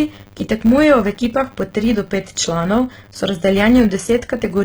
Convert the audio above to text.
ki tekmujejo v ekipah po tri do pet članov, so razdeljeni v deset kategorij.